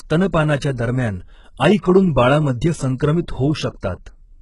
स्तनपानाच्या दरम्यान आईकडून बाळामध्ये संक्रमित होऊ शकतात.